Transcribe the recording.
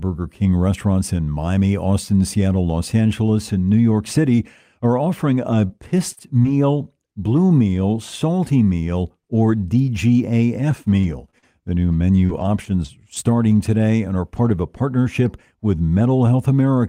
Burger King restaurants in Miami, Austin, Seattle, Los Angeles, and New York City are offering a pissed meal, blue meal, salty meal, or DGAF meal. The new menu options starting today and are part of a partnership with Mental Health America